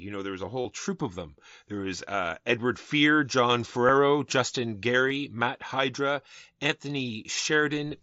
know, there was a whole troop of them. There was uh, Edward Fear, John Ferrero, Justin Gary, Matt Hyra, Anthony Sheridan,